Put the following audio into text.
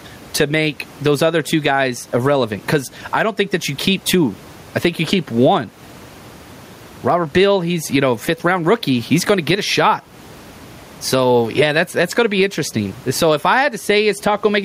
to make those other two guys irrelevant? Because I don't think that you keep two. I think you keep one. Robert Beal, he's you know fifth round rookie. He's going to get a shot. So yeah, that's that's going to be interesting. So if I had to say is Taco making